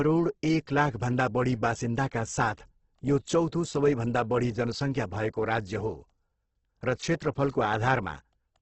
करोड, एक लाखभन्दा बढी बासिन्दाका साथ, यो चौथो सबैभन्दा बढी जनसङ्ख्या भएको राज्य हो र क्षेत्रफलको आधारमा